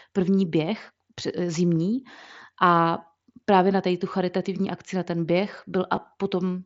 první běh při- eh, zimní a právě na tady tu charitativní akci, na ten běh byl a potom